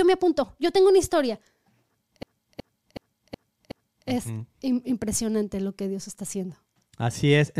me apunto, yo tengo una historia. Es impresionante lo que Dios está haciendo. Así es.